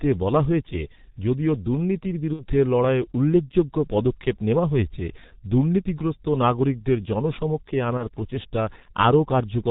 বলা হয়েছে, যদিও দুর্নীতির বিরুদ্ধে লড়াইয়ে "উল্লেখযোগ্য" পদক্ষেপ নেওয়া হয়েছে, দুর্নীতিগ্রস্ত নাগরিকদের জনসমক্ষে আনার প্রচেষ্টা আরও কার্যকর